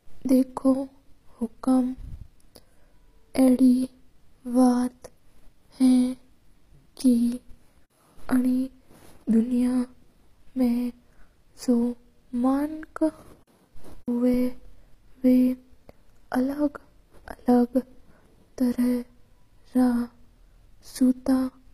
देखो सा हुकूम अडी बात है एनी दुनिया मा मनक हवा जका अलग अलग प्रेयर रा जूता